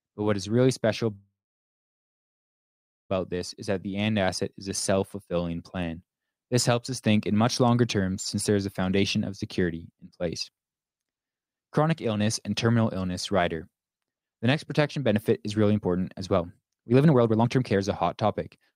but what is really special about this is that the AND asset is a self fulfilling plan. This helps us think in much longer terms since there is a foundation of security in place chronic illness, and terminal illness rider. The next protection benefit is really important as well. We live in a world where long term care is a hot topic.